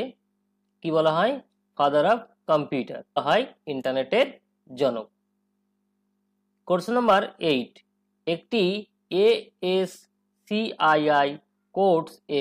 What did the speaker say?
কি বলা হয় ফাদার অফ কম্পিউটার বলা হয় ইন্টারনেটের জনক কোর্শন নাম্বার এইট একটি এএস সিআইআই কোর্স